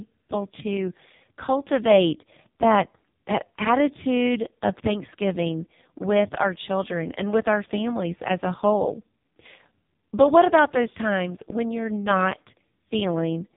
able to cultivate that that attitude of thanksgiving with our children and with our families as a whole. But what about those times when you're not feeling